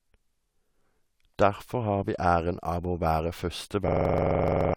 Derfor har vi æren av å være første ut